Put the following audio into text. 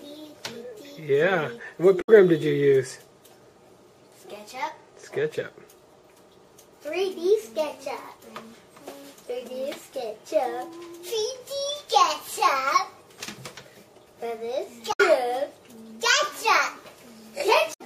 yeah. what program did you use? SketchUp. SketchUp. 3D SketchUp. 3D SketchUp ketchup. Fiji ketchup. Brothers, ketchup.